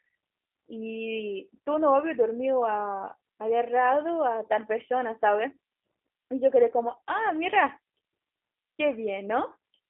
y tu novio durmió a- agarrado a tal persona, ¿sabes? Y yo quedé como, ah, mira, qué bien, ¿no?